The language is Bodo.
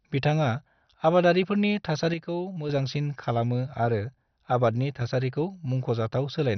बिथाङा आबादारिफोरनि थासारिखौ मोजांसिन खालामो आरो आबादनि थासारिखौ मुंख'जाथाव सोलायनाय